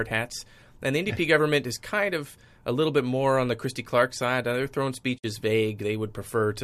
hats. And the NDP government is kind of a little bit more on the Christy Clark side. Now, their throne speech is vague. They would prefer